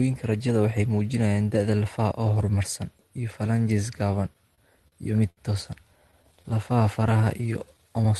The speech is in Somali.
raajada waxay muujinayaan da'da lafaha oo horumarsan iyo phalanges gaaban iyo mid toosan (lafaha faraha iyo/ama